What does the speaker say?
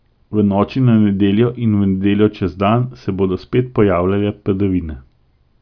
V noči na nedeljo in v nedeljo čez dan se bodo spet pojavljale padavine.